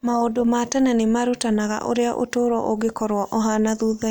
Maũndũ ma tene nĩ marutanaga ũrĩa ũtũũro ũngĩkorũo ũhaana thutha-inĩ.